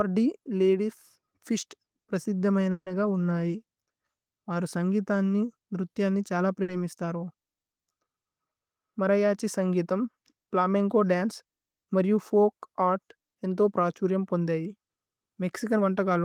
അവേര്ദ്യ് ലദ്യ് ഫിസ്ത് പ്രസിദ്ദമയന ഗ ഉന്നയി। വരു സന്ഗീതനി ന്രുഥ്യനി ഛല പ്രേമിസ്തരു। മരയഛി സന്ഗീതമ് പ്ലമേന്ചോ ദന്ചേ മര്യു। ഫോല്ക് അര്ത് ഏന്ഥോ പ്രഛുര്യമ് പോന്ദയി മേക്സിചന്। വന്തഗലു,